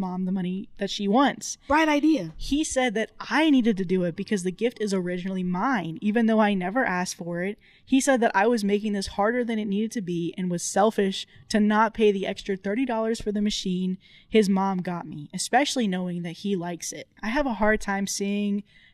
mom the money that she wants. Bright idea. He said that I needed to do it because the gift is originally mine, even though I never asked for it. He said that I was making this harder than it needed to be and was selfish to not pay the extra $30 for the machine his mom got me, especially knowing that he likes it. I have a hard time seeing